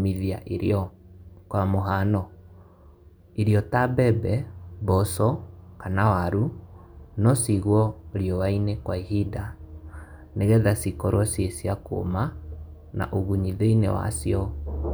kũmithia irio. Kwa mũhano, irio ta mbembe, mboco kana waru, no cigwo riũwainĩ kwa ihinda nĩgetha cikorwo ciĩ cia kũma na ũgunyu thĩinĩ wacio